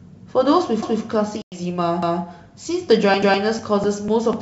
for those with classic eczema since the dryness causes most of the itch